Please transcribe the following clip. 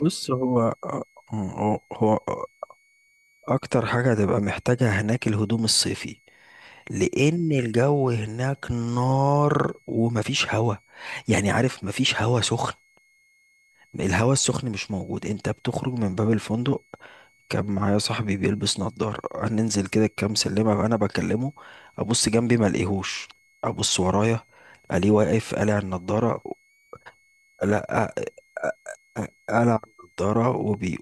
بص هو هو هو اكتر حاجة هتبقى محتاجها هناك الهدوم الصيفي لان الجو هناك نار ومفيش هوا يعني عارف مفيش هوا سخن الهوا السخن مش موجود انت بتخرج من باب الفندق كان معايا صاحبي بيلبس نضارة هننزل كده كام سلمة انا بكلمه ابص جنبي ما الاقيهوش ابص ورايا الاقيه واقف قالع النضارة لا قلع النضارة وبي